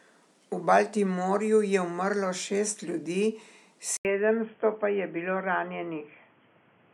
V Baltimorju je umrlo šest ljudi, sedemsto pa je bilo ranjenih.